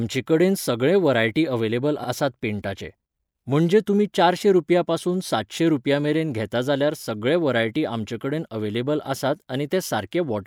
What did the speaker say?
आमचे कडेन सगळे व्हरायटी अवेलेबल आसात पेंटाचे. म्हणजे तुमी चारशें रुपया पसून सातशे रुपया मेरेन घेता जाल्यार सगळे व्हरायटी आमचे कडेन अवेलेबल आसात आनी ते सारके वॉटर